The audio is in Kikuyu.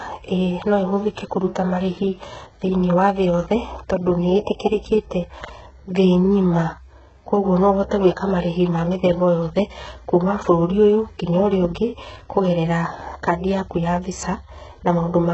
ĩĩ no ĩhũthĩke kũruta marĩhi thĩinĩ wa thĩ yothe, tondũ nĩ ĩtĩkĩrĩkĩte thĩ ng'ima, koguo no ũhote gũĩka marĩhi mamĩthemba yothe, kuuma bũrũri ũyũ, nginya ũrĩa ũngĩ, kũgerera kandi yaku ya visa, na maũndũ